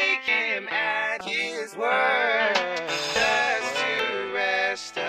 him at his word. Just to rest